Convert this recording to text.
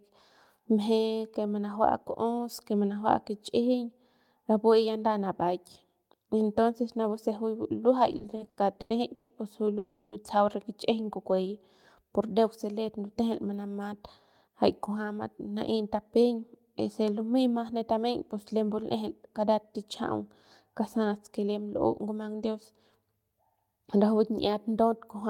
mje que manajua kuos que manajua kich'ijiñ rapu ya nda nabaik y entonces napu se nduajay ne katejeik pus juy lutsajau re kich'ijiñ kukuey por ndeuk se let ndutejel manamat jay kujua mana'ey tapeiñ y se lumey mas ne tameiñ lembu l'ejel karat tichajaung kasas que lem l'u ngumag dios rajuik n'iat ndaut kunja